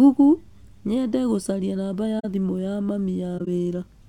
Google, nyende gũcaria namba ya thimũ ya mami ya wĩra